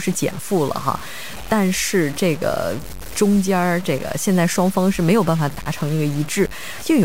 是减负了哈。但是这个中间儿，这个现在双方是没有办法达成一个一致。就有